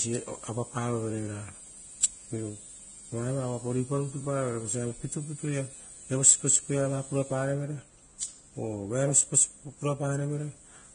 avaparo. Iu uva eva oapa ruipa rutu paraveira, vosia evo pitapita oo evo siposipo ia va purapareve, oo vearo siposipo pura parevere,